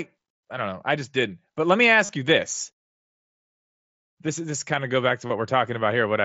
I don't know. I just didn't. But let me ask you this. This is this kind of go back to what we're talking about here, what I